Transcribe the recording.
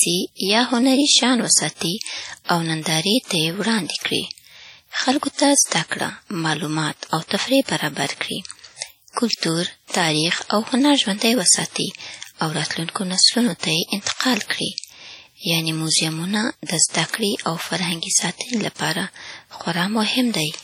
یا هنري شیان وساتي او نندارې ته وړاندې کړي. خلکو ته زده‌کړه، معلومات او تفریح برابر کړي. کلتور، تاریخ او هنر ژوندی وساتي او راتلونکو نسلونو ته یې انتقال کړي. یعنې، موزیمونه د زده‌کړې او فرهنګي ساتنې لپاره خورا مهم دي.